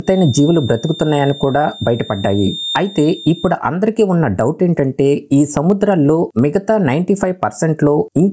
వింతైన జీవులు బ్రతుకుతున్నాయని కూడా బయటపడ్డాయి అయితే ఇప్పుడు అందరికీ ఉన్న డౌట్ ఏంటంటే ఈ సముద్రాల్లో మిగతా నైంటీ ఫైవ్ పర్సెంట్లో